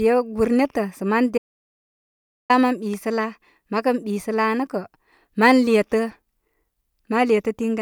pegur netə sə man za mən ɓisə laa, məkə ɓisə laa nə' kə', man letə, ma letə